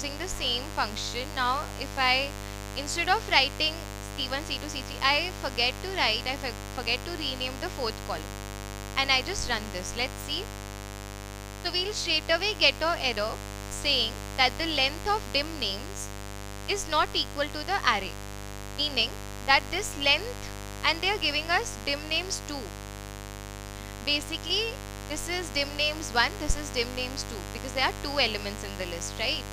the same function, now if I, instead of writing C1, C2, C3, I forget to write, I forget to rename the fourth column. And I just run this. Let's see. So we'll straight away get our error saying that the length of dim names is not equal to the array meaning that this length and they are giving us dim names too. Basically, this is dim names 1, this is dim names 2 because there are two elements in the list, right?